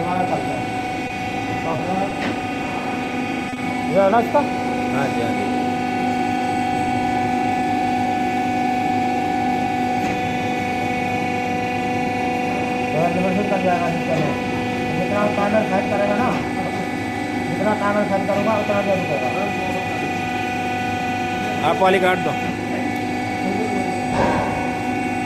ये ना हाँ जी हाँ जी जितना टाइमर सेट करेगा ना जितना टाइमर सेट करूँगा उतना जल्दी करेगा आप वाली काट दो